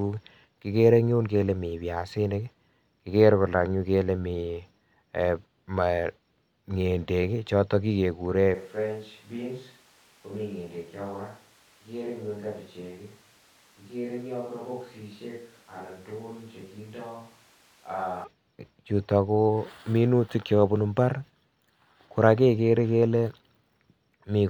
kigere ing' yun kele mi viasinik kigere koraa mi ng'endek chotok kegure French beans komii ng'endek yo koraa, kigere koraa kapichot, kigere koraa ing' yo boksishek anan tugun chekindo chutok ko minutik chekapunu imbar koraa kegere kele mi